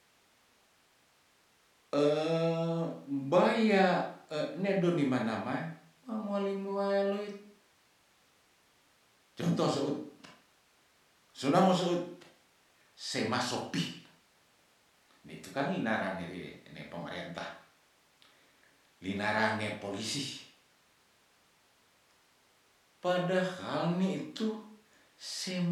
mbaya e ne do nimana maea emoali- moaloit jonto seut sunamo seut semasopi nitu kang linaran nedeeh ene pemerentah linarang ne polisi padahal nitu se